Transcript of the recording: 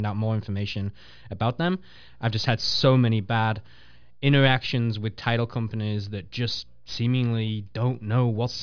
out more information about them. I've just had so many bad interactions with title companies that just seemingly don't know what